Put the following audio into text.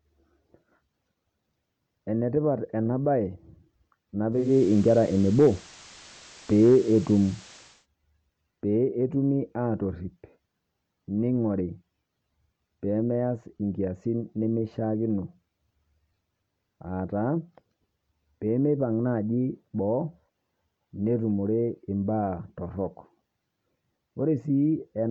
Enetipat ena bae napiki inkera enebo, pee etumi atorrip neing'ori pemeas inkiaasin nemeshiaakino, aa taa peemeipang' naaji boo, netumore imbaa torrok. Ore sii